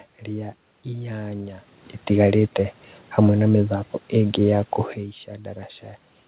rĩa inyanya ĩtigarĩte, hamwe na mĩthako ĩngĩ ya kuhaica ndarasha